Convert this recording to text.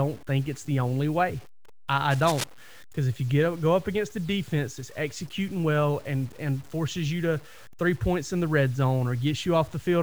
don't think it's the only way. I, I don't because if you get up, go up against a defense that's executing well and and forces you to three points in the red zone or gets you off the field